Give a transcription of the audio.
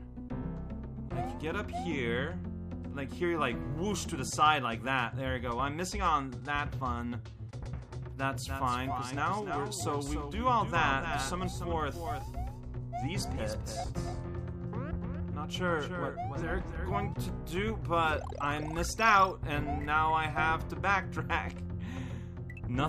Like, get up here. Like, here you, like, whoosh to the side like that. There you go. I'm missing on that fun. That's fine, because now we're... So, we do all that to summon forth these pets sure what they're going to do, but I missed out, and now I have to backtrack. Nothing